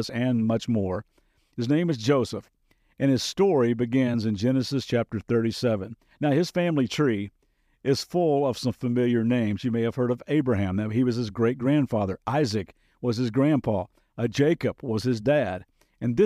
and much more. His name is Joseph and his story begins in Genesis chapter 37. Now, his family tree is full of some familiar names. You may have heard of Abraham. Now, he was his great grandfather. Isaac was his grandpa. Uh, Jacob was his dad. And this